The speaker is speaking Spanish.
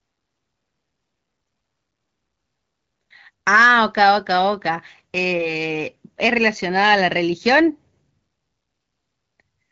Ah, oca, oca, oca. Eh, ¿es relacionada a la religión?